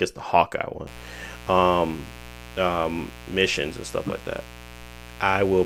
it's the Hawkeye one. Um, um, missions and stuff like that. I will